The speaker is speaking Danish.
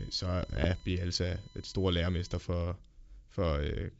så er Bielsa et stort lærermester for, for øh,